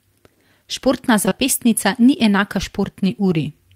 Športna zapestnica ni enaka športni uri.